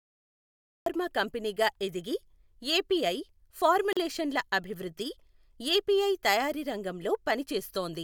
సమీకృత ఫార్మా కంపెనీగా ఎదిగి, ఎపిఐ, ఫార్ములేషన్ల అభివృద్ధి, ఎపిఐ తయారీరంగంలో పనిచేస్తోంది.